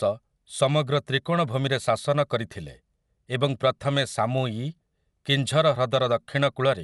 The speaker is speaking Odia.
ସମଗ୍ର ତ୍ରିକୋଣଭୂମିରେ ଶାସନ କରିଥିଲେ ଏବଂ ପ୍ରଥମେ ସାମୁ ଇ, କିଞ୍ଝର ହ୍ରଦର ଦକ୍ଷିଣ କୂଳରେ,